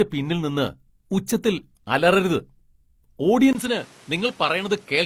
പിന്നിൽ നിന്ന് ഉച്ചത്തിൽ അലറരുത്. ഓഡിയൻസിന് നിങ്ങൾ പറയണത്